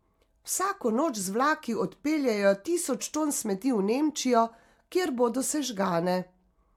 Vsako noč z vlaki odpeljejo tisoč ton smeti v Nemčijo, kjer bodo sežgane.